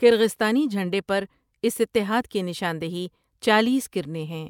کرغیزستانی جھنڈے پر اس اتحاد کی نشاندہی چالیس کرنیں ہیں ۔